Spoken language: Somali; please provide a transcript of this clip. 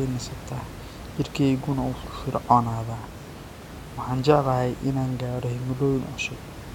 nastaa, jirkeyguna wuu firfircoonaadaa. Waxaan jeclahay inaan gaadho himilooyin cusub